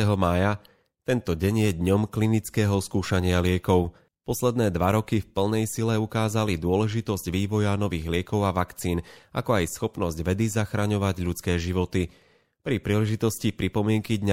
mája? Tento deň je dňom klinického skúšania liekov. Posledné dva roky v plnej sile ukázali dôležitosť vývoja nových liekov a vakcín, ako aj schopnosť vedy zachraňovať ľudské životy. Pri príležitosti pripomienky Dňa